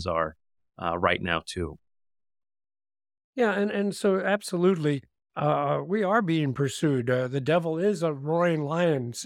are uh, right now, too. Yeah, and and so absolutely, uh, we are being pursued. Uh, the devil is a roaring lion